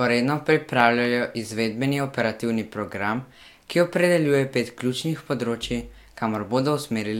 Vzporedno pripravljajo izvedbeni operativni program, ki opredeljuje pet ključnih področjih, kamor bodo usmerjali